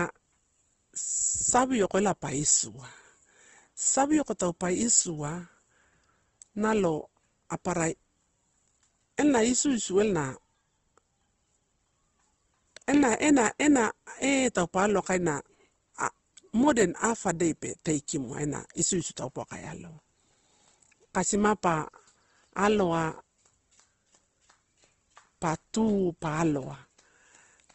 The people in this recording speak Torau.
savioko pa isua. Savioko taupe isua nalo aparai, isuisu ela na etaupa aloa kaina a more than half a day pe takekimua ena isuisu ena ena ena e taupauwa ka aloa, kaina mo than haf a dei pe takem ena isuisu isuisu po kaealo. Kasima pa aloa pa tu pa aloa.